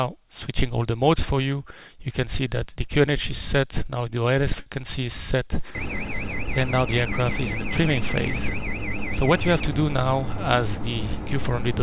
switching all the modes for you, you can see that the QNH is set, now the wireless frequency is set, and now the aircraft is in the trimming phase. So what you have to do now, as the Q400